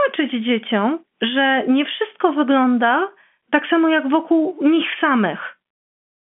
tłumaczyć dzieciom, że nie wszystko wygląda tak samo jak wokół nich samych.